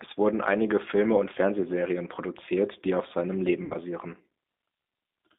Es wurden einige Filme und Fernsehserien produziert, die auf seinem Leben basieren.